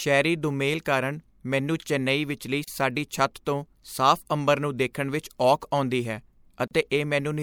ਸ਼ਹਿਰੀ ਦੁਮੇਲ ਕਾਰਣ ਮੈਂਨੂੰ ਚੇਨਈ ਵਿੱਚਲੀ ਸਾਡੀ ਛੱਤ ਤੋਂ ਸਾਫ਼ ਅੰਬਰ ਨੂੰ ਦੇਖਣ ਵਿਚ ਔਖ ਆਉਂਦੀ ਹੈ ਅਤੇ ਇਹ ਮੈਨੂੰ